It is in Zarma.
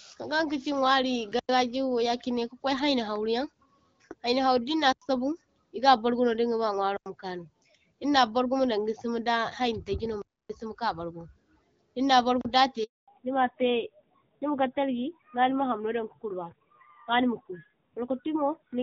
toh-toh Hankaŋ kachi nwari gargajiwo yachinai kakwai hayni hawruyaŋ, hayni hawru diŋna sasabu e ga barguno dingaba nwaro ma kanu, diŋna bargu madan gisima da hayni taji no gisima ka bargu, diŋna bargu datai nima’tai nima kar talji ga nima hamno dan ka kurba ga nimaku. Kwalkwatimo